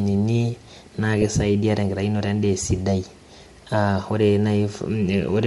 kisaidia tekitayunoto edaa esidai,